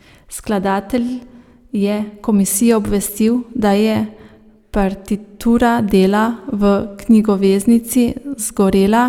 Skladatelj je komisijo obvestil, da je partitura dela v knjigoveznici zgorela